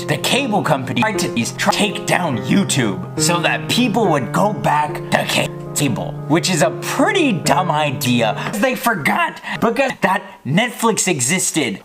the cable companies tried to take down YouTube so that people would go back to cable, which is a pretty dumb idea because they forgot that Netflix existed,